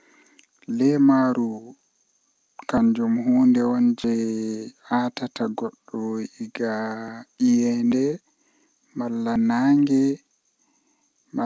nyamugo kanjum woni haako ledde kala ledde irin bana lemo ayaba aran